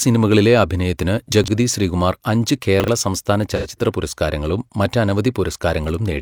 സിനിമകളിലെ അഭിനയത്തിന് ജഗതി ശ്രീകുമാർ അഞ്ച് കേരള സംസ്ഥാന ചലച്ചിത്ര പുരസ്കാരങ്ങളും മറ്റനവധി പുരസ്കാരങ്ങളും നേടി.